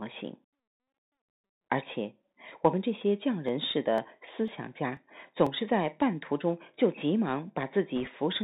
型。而且，我们这些匠人式的思想家，总是在半途中就急忙把自己浮升